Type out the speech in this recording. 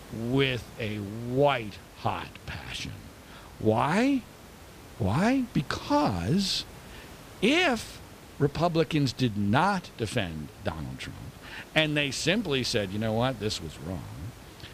with a white hot passion. Why? Why? Because if Republicans did not defend Donald Trump and they simply said, you know what, this was wrong